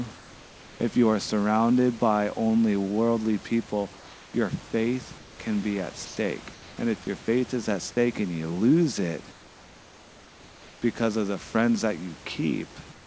if you are surrounded by only worldly people, your faith can be at stake. And if your faith is at stake and you lose it, because of the friends that you keep,